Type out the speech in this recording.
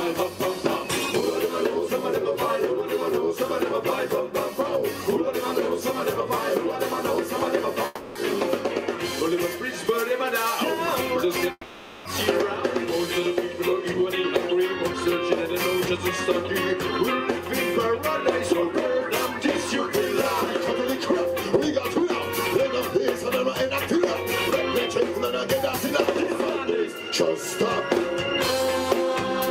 a prince, but in my now, the skeleton here around. Most of the people are evil and angry, most searching and know just a study. We live in paradise, or boredom, this you can lie. Totally crap, we got two know. Let up this, and I'm not enough to know. Let me change, and I get us enough. Just stop.